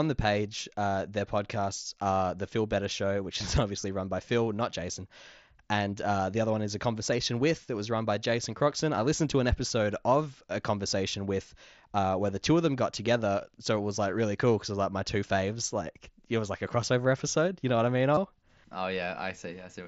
on the page. Uh, their podcasts are The Phil Better Show, which is obviously run by Phil, not Jason. And uh, the other one is A Conversation With, that was run by Jason Croxon. I listened to an episode of A Conversation With uh, where the two of them got together. So it was like really cool because it was like my two faves. Like it was like a crossover episode. You know what I mean? Oh, oh yeah, I see. I see what